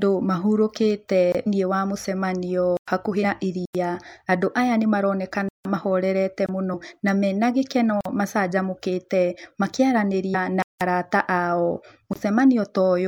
andũ mahurokete thĩĩni wa mũcemanio hakuhe na ĩrĩa, andũ aya nĩ maronekana mahorerete mũno na mena gĩkeno macanjamũkite mũno makĩaranĩria na arata ao. Mũcemanio ta ũyũ